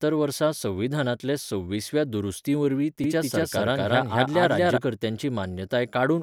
वर्सा संविधानांतले सव्वीसव्या दुरुस्तीवरवीं तिच्या सरकारान ह्या आदल्या राज्यकर्त्यांची मान्यताय काडून